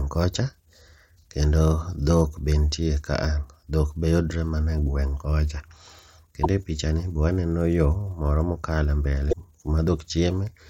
kocha. Kendo dhok be ntie kaa, dhok be yudre mane gweng' kocha. Kendo e picha ni be waneno yo moro mokalo e mbele kuma dhok chieme.